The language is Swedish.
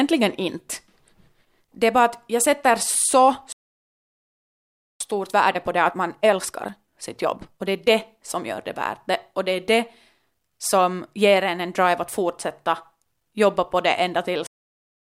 Egentligen inte. Det är bara att jag sätter så stort värde på det att man älskar sitt jobb. Och det är det som gör det värt det. Och det är det som ger en en drive att fortsätta jobba på det ända tills